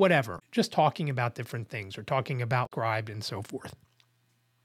whatever, just talking about different things or talking about described and so forth.